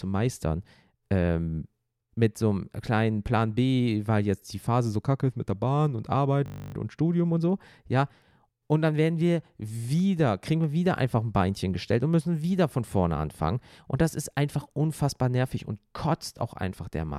meistern. Ähm, mit so einem kleinen Plan B, weil jetzt die Phase so kacke ist mit der Bahn und Arbeit und Studium und so, ja. Und dann werden wir wieder, kriegen wir wieder einfach ein Beinchen gestellt und müssen wieder von vorne anfangen. Und das ist einfach unfassbar nervig und kotzt auch einfach dermaßen